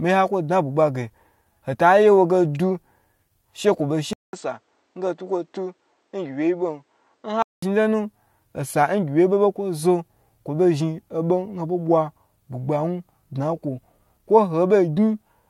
mi ye ha kwo dna n bugba hota yewo ge du she nsa nge ntukwe tu ngyiwye yi bon nha zhi lon she gyi wye yi bebe kwo zo kwo bo zhin obo kwo bo zhin ho bwa bugba wu nkwo, kwo bo zhin ho bwa bugba wu nkwo, kwo hoi bo gni n